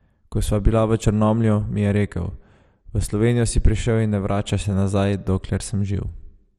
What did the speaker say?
Ko sva bila v Črnomlju, mi je rekel: "V Slovenijo si prišel in ne vračaš se nazaj, dokler sem živ.